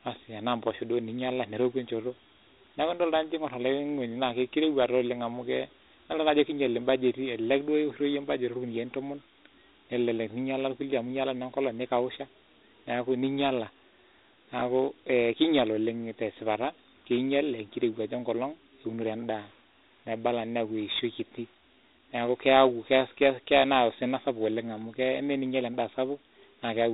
Asi tenaa epoosho duo ninyiala enchoto neroku enchoto. Neaku naa tenijo aingor kirowua taa oleng amu, idolita taa ajo kinyial ibajeti elelek duo iwoshito iyie ibajeti orkuniani tomon, nelelek ninyiala irkulie amu kelotu naa ekolong nikausha neaku, ninyiala. Neaku eh kinyial oleng tesipata, kinyial ekirewuaj ekolong eunore endaa naibala neyau eishoi kiti. Neaku keyau kelo neyau osina sapuk oleng amu amaa teninyial endaa sapuk naa